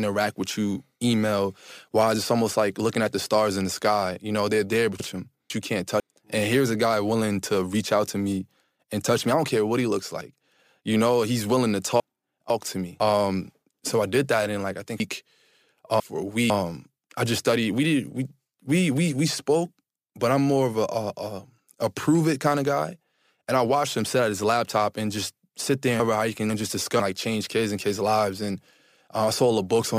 interact with you email wise. It's almost like looking at the stars in the sky. You know, they're there, but you can't touch them. And here's a guy willing to reach out to me and touch me. I don't care what he looks like. You know, he's willing to talk to me. Um, so I did that, in like I think for a week, um, I just studied. We did we we we we spoke, but I'm more of a a, a, a prove it kind of guy and I watched him sit at his laptop and just sit there and just discover how he can like change kids and kids' lives. And uh, I saw all the books on